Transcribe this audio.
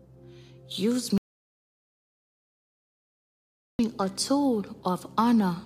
Use me me a tool of honor.